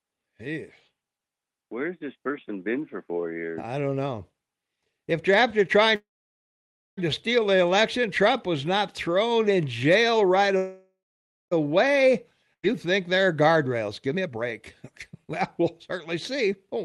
Where's this person been for four years? I don't know. If after trying to steal the election, Trump was not thrown in jail right away, you think there are guardrails. Give me a break. well, we'll certainly see, won't